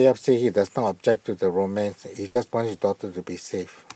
yap said he does not object to the romance he just wants his daughter to be safe